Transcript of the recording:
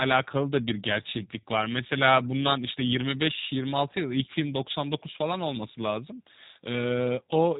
alakalı da bir gerçeklik var. Mesela bundan işte 25-26 yıl ilk film 99 falan olması lazım. Ee, o